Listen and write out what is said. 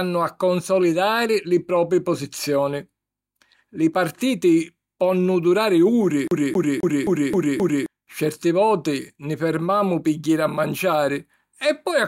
s'hannu a consolidari li propi posizioni. Li partiti ponnu durari uri. Certi voti, ni fermamu pi jiri a manciari e poi